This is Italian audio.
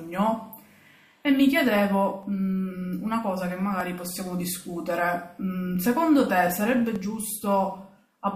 giugno e mi chiedevo, mh, una cosa che magari possiamo discutere. Mh, secondo te sarebbe giusto